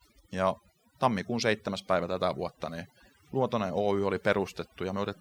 Ja tammikuun 7. päivä tätä vuotta, niin Luotonen Oy oli perustettu ja me otettiin